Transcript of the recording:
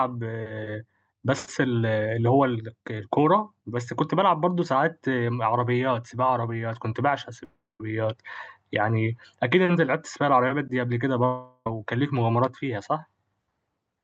بلعب آه، بس ال- اللي هو ال- الكوره بس كنت بلعب برضو ساعات آه، عربيات سباق عربيات كنت بعشق سباق العربيات يعني اكيد انت لعبت سباق العربيات دي قبل كده برضو وكان ليك مغامرات فيها صح